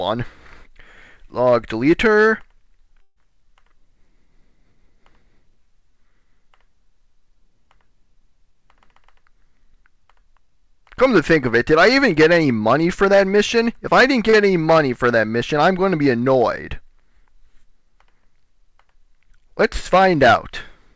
one. Log deleter. Come to think of it, did I even get any money for that mission? If I didn't get any money for that mission, I'm going to be annoyed. Let's find out.